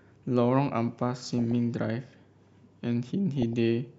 Lorong Ampas Sin Ming Drive and Hindhede